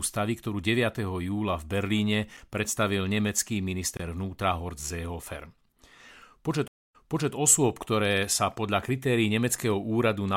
ústavy, ktorú 9. júla v Berlíne predstavil nemecký minister vnútra Horst Seehofer. Počet osôb, ktoré sa podľa kritérií Nemeckého úradu na